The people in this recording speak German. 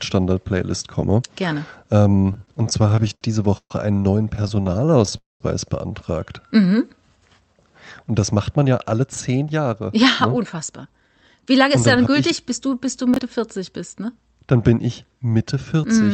Goldstandard-Playlist komme. Gerne. Ähm, und zwar habe ich diese Woche einen neuen Personalausweis beantragt. Mhm. Und das macht man ja alle zehn Jahre. Ja, ne? unfassbar. Wie lange ist der dann gültig, bis du, bis du Mitte 40 bist, ne? dann bin ich Mitte 40,